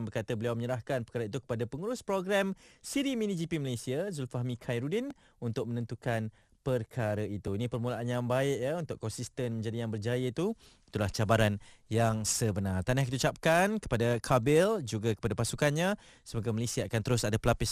berkata beliau menyerahkan perkara itu kepada pengurus program Siri Mini GP Malaysia, Zulfahmi Khairuddin untuk menentukan perkara itu. Ini permulaan yang baik ya untuk konsisten jadi yang berjaya itu. Itulah cabaran yang sebenar. Tahniah kita ucapkan kepada Kabil juga kepada pasukannya. Semoga Malaysia akan terus ada